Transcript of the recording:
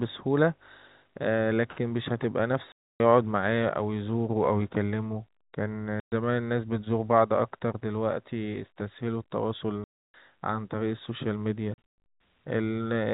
بسهولة آه، لكن مش هتبقى نفس يقعد معاه او يزوره او يكلمه كان زمان الناس بتزور بعض اكتر دلوقتي استسهلوا التواصل عن طريق السوشيال ميديا ال